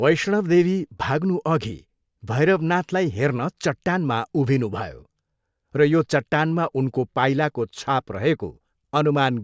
वैष्णव देवी भाग्नुअघि भैरवनाथलाई हेर्न चट्टानमा उभिनुभयो र यो चट्टानमा उनको पाइलाको छाप रहेको अनुमान